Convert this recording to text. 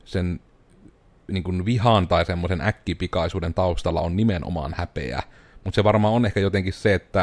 sen niin kuin vihan tai semmoisen äkkipikaisuuden taustalla on nimenomaan häpeä. Mutta se varmaan on ehkä jotenkin se, että